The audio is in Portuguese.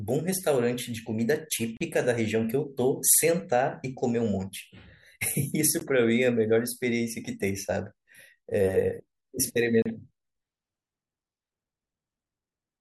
bom restaurante de comida típica da região que eu tô, sentar e comer um monte. Isso para mim é a melhor experiência que tem, sabe? É, experimento.